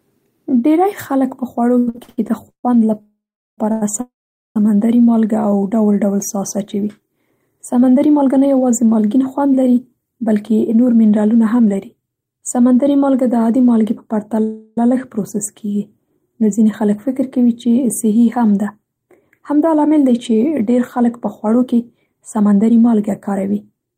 ډېری خلک په خوړو کې د خوند لپاره سمندري مالګه او ډول ډول ساس اچوي. سمندري مالګه نه یوازې مالګین خوند لري، بلکې نور منرالونه هم لري. سمندري مالګه د عادي مالګې په پرتله لږ پروسس کیږي، نو ځینې خلک فکر کوي چې صحي هم ده. همدا لامل دی چې ډېر خلک په خپلو خوړو کې سمندري مالګه کاروي،